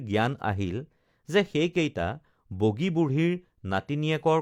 জ্ঞান আহিল যে সেইকেইটা বগী বুঢ়ীৰ নাতিনীয়েকৰ